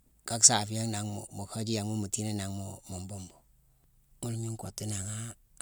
kaa saaféyé nangh mu haji yanghma mu tiina nini nangh mu bumbu. Ghuna miine nkottu ni nanghaa